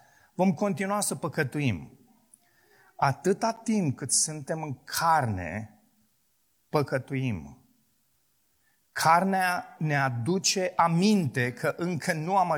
vom continua să păcătuim. Atâta timp cât suntem în carne, păcătuim. Carnea ne aduce aminte că încă nu am